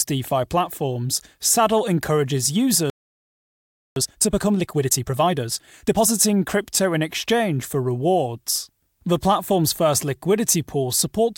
DeFi platforms, Saddle encourages users to become liquidity providers, depositing crypto in exchange for rewards. The platform's first liquidity pool supports